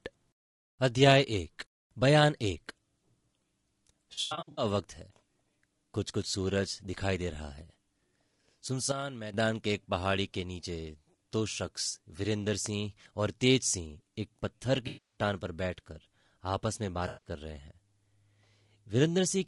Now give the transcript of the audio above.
अध्याय एक बयान एक शाम का वक्त है कुछ कुछ सूरज दिखाई दे रहा है सुनसान मैदान के एक पहाड़ी के नीचे दो तो शख्स वीरेंद्र सिंह और तेज सिंह एक पत्थर चट्टान पर बैठकर आपस में बातें कर रहे हैं वीरेंद्र सिंह